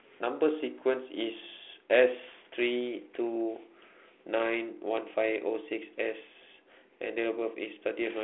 Number sequence IS S three two nine one five O six S and Date of birth IS thirtieth